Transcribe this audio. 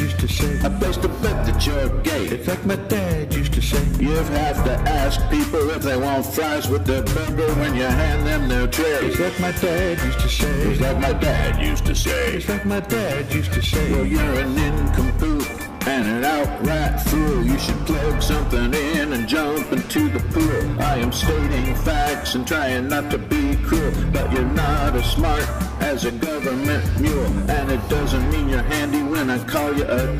used to say. I placed a bet that you're gay. It's like my dad used to say. You have to ask people if they want fries with their burger when you hand them their tray. It's like my dad used to say. It's like my dad used to say. It's like my dad used to say. Well, you're an incomplete and an out right through. You should plug something in and jump into the pool. I am stating facts and trying not to be cruel, but you're not as smart as a government mule, and it doesn't mean you're handy when I call you a